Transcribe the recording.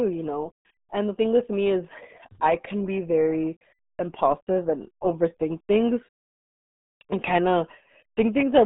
you know. And the thing with me is I can be very impulsive and overthink things and kind of think things that